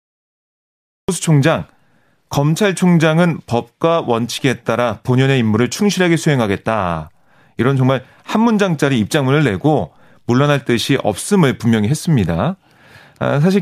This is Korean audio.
김호수 총장 검찰총장은 법과 원칙에 따라 본연의 임무를 충실하게 수행하겠다. 이런 정말 한 문장짜리 입장문을 내고 물러날 뜻이 없음을 분명히 했습니다. 아, 사실